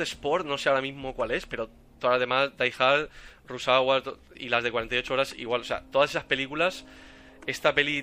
Sport, no sé ahora mismo cuál es, pero todas las demás, Die Hard, Rush Hour y las de 48 horas, igual, o sea, todas esas películas esta peli